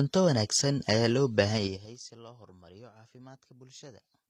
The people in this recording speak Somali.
Cunto wanaagsan ayaa loo baahan yahay si loo horumariyo caafimaadka bulshada.